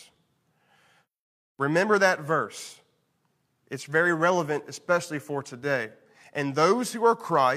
Remember that verse. It's very relevant, especially for today. And those who are Christ's,